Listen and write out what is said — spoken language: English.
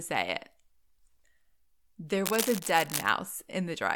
say it. There was a dead mouse in the